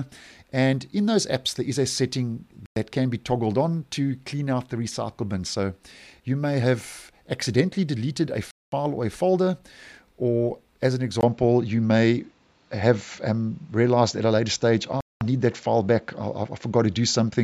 And in those apps, there is a setting that can be toggled on to clean out the recycle bin. So you may have accidentally deleted a file or a folder, or as an example, you may have um, realized at a later stage, oh, I need that file back. I, I, forgot to do something.